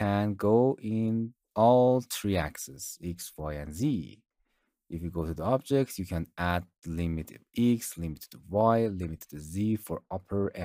can go in all three axes, x, y, and z. If you go to the objects, you can add limit of x, limit to the y, limit to the z for upper